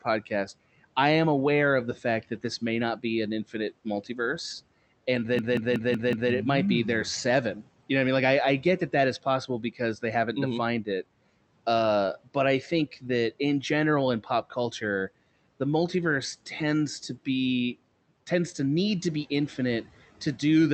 podcast. I am aware of the fact that this may not be an infinite multiverse, and that it might be mm. there's seven. You know what I mean? Like I, I get that that is possible because they haven't mm-hmm. defined it. Uh, but I think that in general in pop culture, the multiverse tends to be tends to need to be infinite to do the